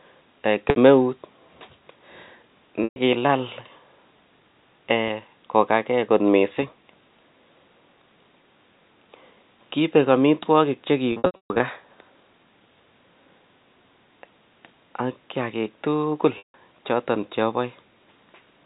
kemeut nekilal kogagei kot mising kibek amitwagik chekiba tuga Aki agetugul choton cheyabae